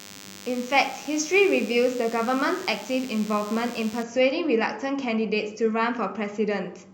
in fact history reveals the government's active involvement in persuading reluctant candidates to run for president